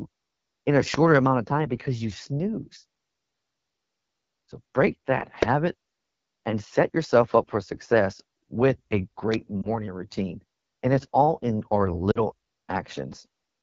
in a shorter amount of time because you snooze. So break that habit and set yourself up for success with a great morning routine. And it's all in our little actions.